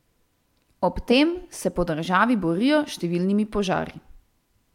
Ob tem se po državi borijo s številnimi požari.